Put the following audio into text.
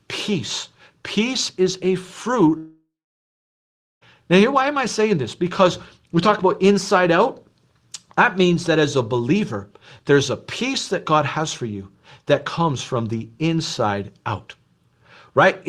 peace. Peace is a fruit Now, here, why am I saying this? Because we talk about inside out. That means that as a believer, there's a peace that God has for you that comes from the inside out, right?